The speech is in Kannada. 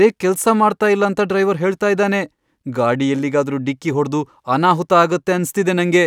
ಬ್ರೇಕ್ ಕೆಲ್ಸ ಮಾಡ್ತಾ ಇಲ್ಲ ಅಂತ ಡ್ರೈವರ್ ಹೇಳ್ತಾ ಇದಾನೆ. ಗಾಡಿ ಎಲ್ಲಿಗಾದ್ರೂ ಡಿಕ್ಕಿ ಹೊಡ್ದು ಅನಾಹುತ ಆಗತ್ತೆ ಅನ್ಸ್ತಿದೆ ನಂಗೆ.